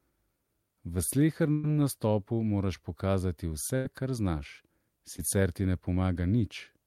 V slehernem nastopu moraš pokazati vse, kar znaš, sicer ti ne pomaga nič.